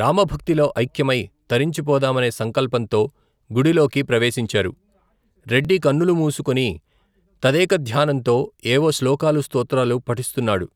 రామభక్తిలో ఐక్యమై తరించిపోదామనే సంకల్పంతో గుడిలోకి ప్రవేశించారు రెడ్డి కన్నులు మూసుకొని తదేకధ్యానంతో ఏవో శ్లోకాలూ స్త్రోత్రాలు పఠిస్తున్నాడు